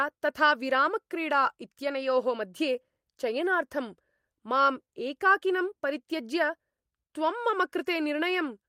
तथा विरामक्रीडा इत्यनयोः मध्ये चयनार्थं माम् एकाकिनं परित्यज्य, त्वं मम कृते निर्णयं